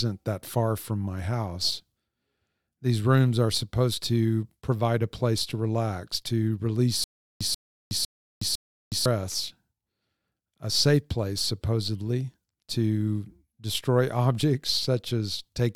isn't that far from my house. These rooms are supposed to provide a place to relax, to release stress, a safe place, supposedly, to destroy objects such as taking